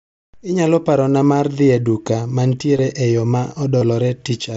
Inyalo parona mar dhi e duka mantiere e yoo ma odolore tich